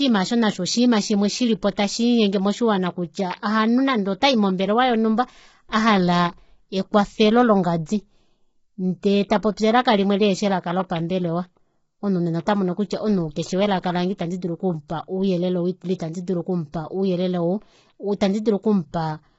oshinima aasho nasho oshinima shimwe shilipo nasho tashiinyenge moshiwana aaanhu nande otai mombelewa yonhumba ahala ekwafelo longadi ndee tapopi elaka limwe lihefi elaka lopambelewa omunhu nena otamono kutya omunhu keshi welaka lange ita ndidulu okumupa ouyelele ile itandidiulu okumupa ouyelele ou itadindulu kumupaa